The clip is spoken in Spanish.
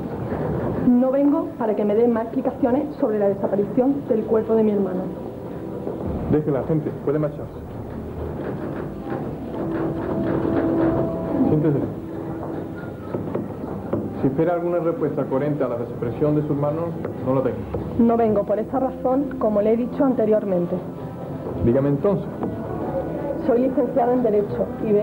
No vengo para que me dé más explicaciones sobre la desaparición del cuerpo de mi hermano. Déjela, gente, puede marcharse. Siéntese. Si espera alguna respuesta coherente a la expresión de sus manos, no la tengo. No vengo por esta razón, como le he dicho anteriormente. Dígame entonces. Soy licenciada en Derecho y